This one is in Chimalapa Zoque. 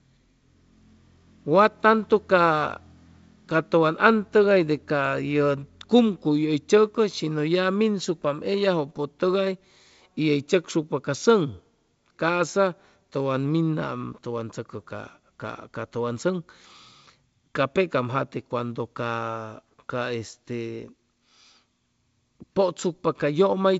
wa tantu ca tʉwan an tʉgay de ca cumcuy hʉy tzʉcʉ shinʉ ya minsucpaam ellajʉpʉtʉgay y hʉy tzʉcsucpa ca sʉŋ ca'sa tʉwan minam tʉwan tzʉcʉ ca ca tʉwan sʉŋ ca pecam jate cuando ca ca este pʉtzucpa ca